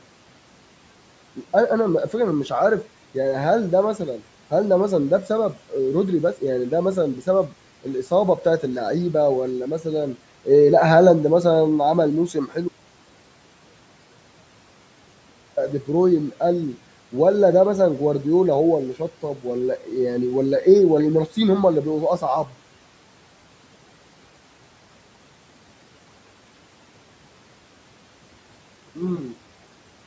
انا انا م- فكرة مش عارف يعني هل ده مثلا هل ده مثلا ده بسبب آه، رودري بس يعني ده مثلا بسبب الإصابة بتاعت اللعيبة ولا مثلا إيه لا هالاند مثلا عمل موسم حلو دي بروين قل ولا ده مثلا جوارديولا هو اللي شطب ولا يعني ولا إيه ولا المنافسين هم اللي بيبقوا أصعب امم